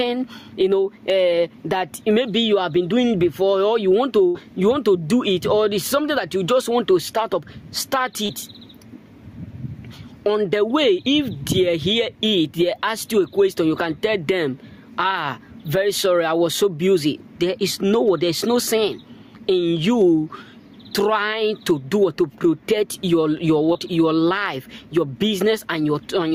you know, uh, that maybe you have been doing it before, or you want to, you want to do it, or it's something that you just want to start up, start it. On the way, if they hear it, they ask you a question, you can tell them, ah, very sorry, I was so busy. There is no, there is no sin in you trying to do to protect your your what your life your business and your and